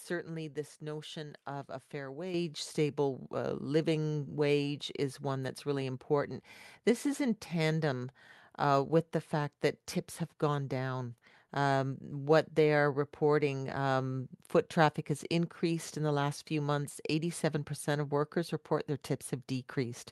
certainly, this notion of a fair wage, stable uh, living wage is one that's really important. This is in tandem uh, with the fact that tips have gone down. Um, what they are reporting, um, foot traffic has increased in the last few months. 87% of workers report their tips have decreased